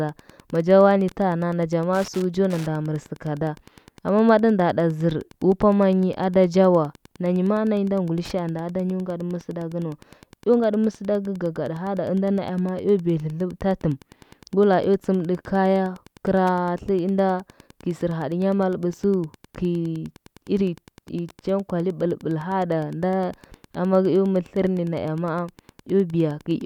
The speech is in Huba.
maja wane tana nacha ma tsu jo nan da mɚrgɚ kada amma maɗɚ nda ɗa zɚr o pamanyi adaja wa nanyi ma nanyi nda ngulishaanda ada nyo ngaɗɚ mɚsɚɗagɚ nɚ wa eo ngaɗɚ mɚsɚɗagɚ gagaɗɚ hahɗa ɚmda naza ma eo biya dlɚdlɚbɚ tatɚm laa ɚndo eo tsɚmɗɚ kaya kɚra kɚi sɚinda sɚr haɗɚ nya mal bɚsɚu, kɚi chamkwali bɚlbɚl hahɗa nda ama gɚ eo mɚr tlɚr ni, naeo maa eo biyo kɚi